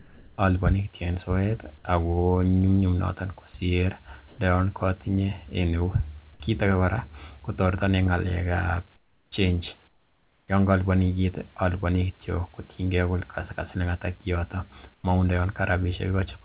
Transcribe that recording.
oliponi kityo en soet ago nyumnyum noto kosir ndo yon kotinye en eut. Kiit age kora kotoreton en ng'alekab change yon kolipani kiit oliboni kityo kotienge kole kasiling ata kiioto, mou ndo yon karabishek igo chebo